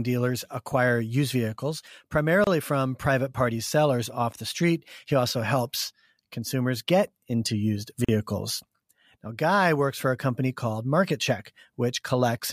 dealers acquire used vehicles, primarily from private party sellers off the street. He also helps consumers get into used vehicles. Now, Guy works for a company called MarketCheck, which collects